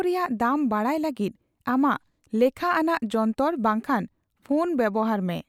ᱨᱮᱭᱟᱜ ᱫᱟᱢ ᱵᱟᱲᱟᱭ ᱞᱟᱹᱜᱤᱫ ᱟᱢᱟᱜ ᱞᱮᱠᱷᱟᱟᱱᱟᱜ ᱡᱚᱱᱛᱚᱨ ᱵᱟᱝᱠᱷᱟᱱ ᱯᱷᱳᱱ ᱵᱮᱵᱦᱟᱨ ᱢᱮ ᱾